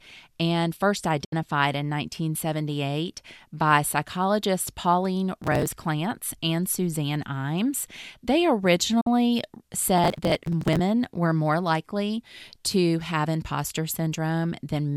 and first identified in 1978 by psychologists Pauline Rose Clance and Suzanne Imes, they originally said that women were more likely to have imposter syndrome than